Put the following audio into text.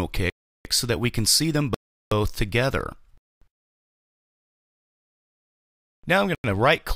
kick so that we can see them both together. Now I'm going to right